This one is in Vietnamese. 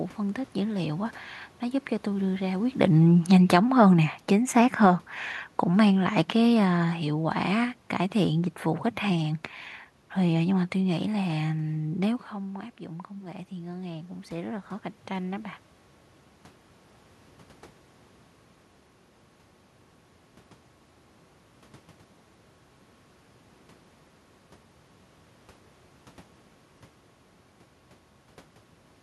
phân tích dữ liệu á nó giúp cho tôi đưa ra quyết định nhanh chóng hơn nè chính xác hơn cũng mang lại cái à, hiệu quả cải thiện dịch vụ khách hàng rồi à, nhưng mà tôi nghĩ là nếu không áp dụng công nghệ thì ngân hàng cũng sẽ rất là khó cạnh tranh đó bà